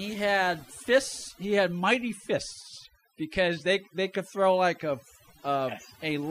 he had fists. He had mighty fists because they they could throw like a a, yes. a